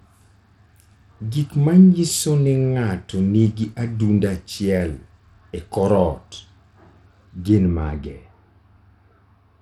Gik manyiso ni ng'ato nigi adundo achiel e kor ot, gin mage?